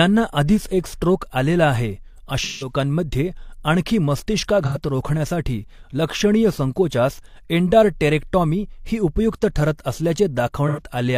ज्यांना आधीच एक स्ट्रोक आलेला आहे, अशा लोकांमध्ये आणखी मस्तिष्काघात रोखण्यासाठी, लक्षणीय संकोचास अँडारटेरेक्टाॅमी ही उपयुक्त ठरत असल्याचे दाखवण्यात आले